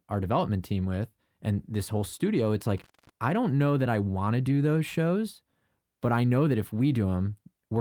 our development team with and this whole studio. It's like, I don't know that I want to do those shows, but I know that if we do them, we're